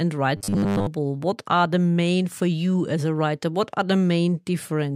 and writing a novel, what are the main for you as a writer? What are the main differences